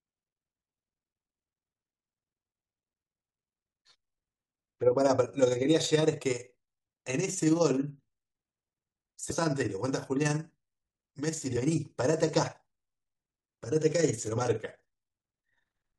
Pero pará, pero lo que quería llegar es que en ese gol, segundos antes, y lo cuenta Julián, Messi le vení, parate acá, parate acá y se lo marca.